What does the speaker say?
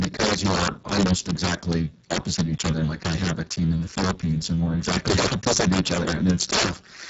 because you are almost exactly opposite each other like I have a team in the Philippines and we're exactly opposite each other and it's tough.